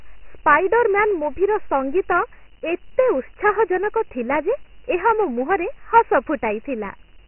Spider-Man ମୁଭିର ସଙ୍ଗୀତ ଏତେ ଉତ୍ସାହଜନକ ଥିଲା ଯେ ଏହା ମୋ ମୁହଁରେ ହସ ଫୁଟାଇଥିଲା